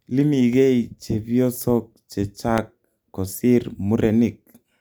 Iimiigei chepyesok chechak kosir murenik